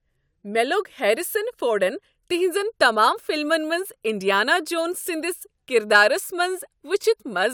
مےٚ لوٚگ ہیریسن فورڈن تہنٛزن تمام فلمن منٛز انڈیانا جونز سٕنٛدس کردارس منٛز وٕچھتھ مزٕ۔